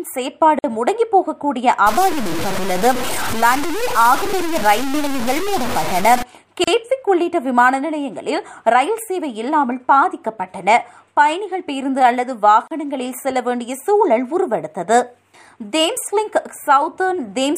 செயற்பாடு முடங்கி போகக்கூடிய அபாயம் ஏற்பட்டுள்ளது லண்டனில் ஆகப்பெரிய ரயில் நிலையங்கள் மூடப்பட்டன கேட்விக் உள்ளிட்ட விமான நிலையங்களில் ரயில் சேவை இல்லாமல் பாதிக்கப்பட்டன பயணிகள் பேருந்து அல்லது வாகனங்களில் செல்ல வேண்டிய சூழல் உருவெடுத்தது தேம்ஸ்லிங்க் சவுத்தர்ன்